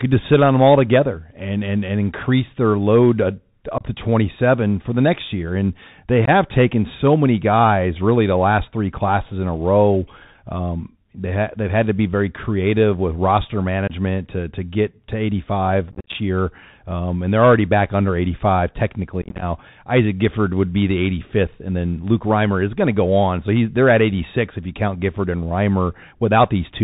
could just sit on them all together and and and increase their load up to 27 for the next year. And they have taken so many guys really the last three classes in a row. Um, they ha- they've had to be very creative with roster management to, to get to 85 this year, um, and they're already back under 85 technically now. Isaac Gifford would be the 85th, and then Luke Reimer is going to go on, so he's they're at 86 if you count Gifford and Reimer without these